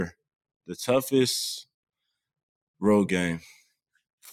The toughest road game.